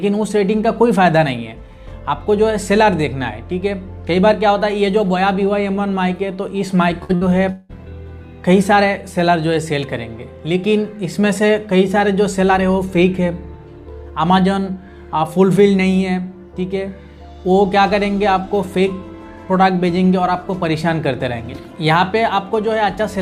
लेकिन उस रेटिंग का कोई फ़ायदा नहीं है आपको जो है सेलर देखना है ठीक है कई बार क्या होता है ये जो बोया भी हुआ एम वन माइक है तो इस माइक को जो है कई सारे सेलर जो है सेल करेंगे लेकिन इसमें से कई सारे जो सेलर है वो फेक है अमेजोन फुलफिल नहीं है ठीक है वो क्या करेंगे आपको फेक प्रोडक्ट भेजेंगे और आपको परेशान करते रहेंगे यहाँ पे आपको जो है अच्छा